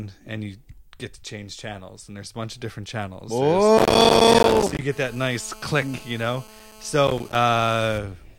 and you get to change channels, and there's a bunch of different channels. Oh, yeah, so you get that nice click, mm. you know. So, uh,